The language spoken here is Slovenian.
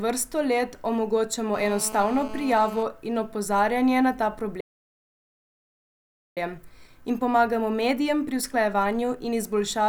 vrsto let omogočamo enostavno prijavo in opozarjanje na ta problem in pomagamo medijem pri usklajevanju in izboljšavi